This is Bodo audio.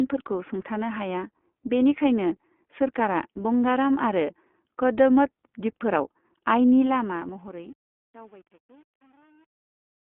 सुंथानो हाया, बेनिखायनो सोरखारा बंगाराम आरो कदमत दिपफोराव आयनि लामा महरै दावबायथाइखौ सांग्राङै जौगाहोगासिनो